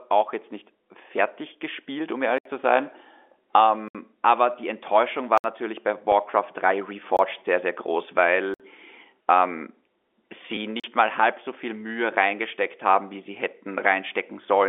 auch jetzt nicht fertig gespielt, um ehrlich zu sein, ähm, aber die Enttäuschung war natürlich bei Warcraft 3 Reforged sehr, sehr groß, weil ähm, sie nicht mal halb so viel Mühe reingesteckt haben, wie sie hätten reinstecken sollen